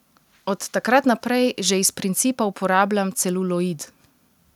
Od takrat naprej že iz principa uporabljam celuloid.